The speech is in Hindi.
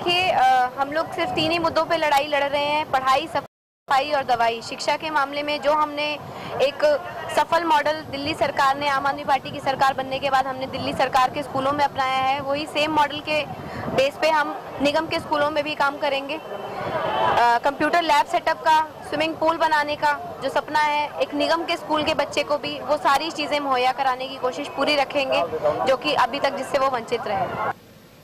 देखिए हम लोग सिर्फ तीन ही मुद्दों पे लड़ाई लड़ रहे हैं पढ़ाई सफाई और दवाई शिक्षा के मामले में जो हमने एक सफल मॉडल दिल्ली सरकार ने आम आदमी पार्टी की सरकार बनने के बाद हमने दिल्ली सरकार के स्कूलों में अपनाया है वही सेम मॉडल के बेस पे हम निगम के स्कूलों में भी काम करेंगे कंप्यूटर लैब सेटअप का स्विमिंग पूल बनाने का जो सपना है एक निगम के स्कूल के बच्चे को भी वो सारी चीज़ें मुहैया कराने की कोशिश पूरी रखेंगे जो कि अभी तक जिससे वो वंचित रहे